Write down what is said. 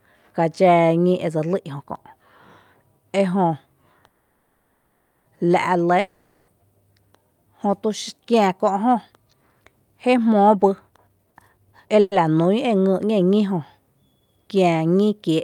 kadxaa ñí edse lý’ jö kö’ ejö lⱥ’ lɇ. Jötu kiä kö’ jö jé jmóo by ela nún e ngý ‘ñee ñí jö kiä ñí kiee’